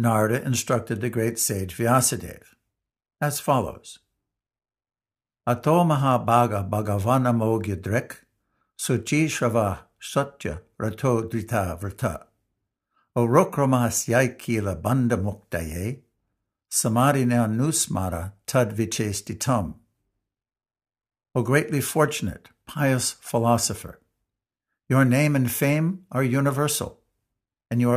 Narada instructed the great sage Vyasadeva as follows Ato Mahabhaga Bhagavanamo Gidrik Suchi Shrava Satya Rato Drita Vrta Orokramas Yaikila Bandamuktaye Samarina Nusmara Tam. O greatly fortunate, pious philosopher, your name and fame are universal, and you are